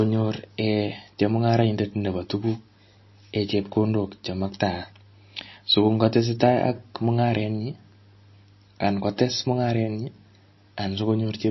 sikonyor um chemung'araindet nebo tuguk chepkondok che maktaat. Siko ngatesetai ak mung'aret nyi, anan kotes mung'aret nyi, anan sikonyor